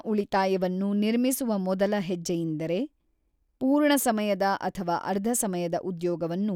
ಉಳಿತಾಯವನ್ನು ನಿರ್ಮಿಸುವ ಮೊದಲ ಹೆಜ್ಜೆಯೆಂದರೆ, ಪೂರ್ಣಸಮಯದ ಅಥವಾ ಅರ್ಧಸಮಯದ ಉದ್ಯೋಗವನ್ನು